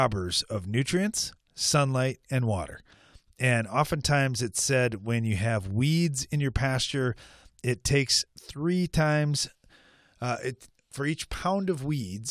robbers of nutrients, sunlight, and water. And oftentimes it's said when you have weeds in your pasture, it takes three times uh, it, for each pound of weeds,